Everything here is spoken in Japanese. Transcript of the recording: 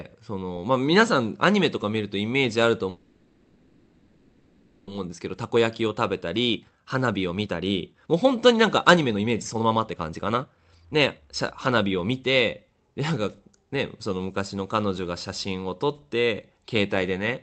その、まあ、皆さんアニメとか見るとイメージあると思うんですけど、たこ焼きを食べたり、花火を見たり、もう本当になんかアニメのイメージそのままって感じかな。ね、花火を見て、なんかね、その昔の彼女が写真を撮って、携帯でね、